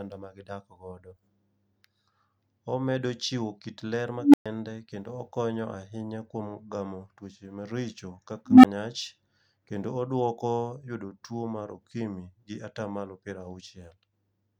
ma gidak godo. Omedo chiwo kit ler kende kendo ahinya kuom gamo tuoche maricho kaka nyach. Kendo odwoko yudo tuo mar okimi gi ata malo pirauchiel.